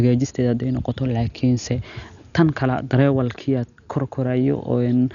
lakin tan kale darawalka ayaa koraaya oo